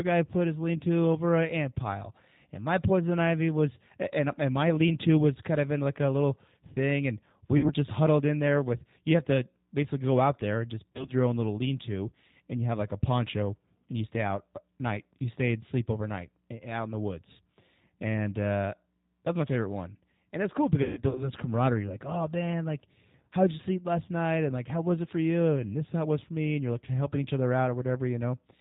guy put his lean-to over an ant pile. And my poison ivy was, and and my lean-to was kind of in like a little thing, and we just huddled in there with. You have to basically go out there and just build your own little lean-to, and you have like a poncho, and you stay out uh, night. You stayed sleep overnight out in the woods, and. Uh, that's my favorite one, and it's cool because it built this camaraderie. Like, oh man, like how'd you sleep last night, and like how was it for you, and this is how it was for me, and you're like helping each other out or whatever, you know.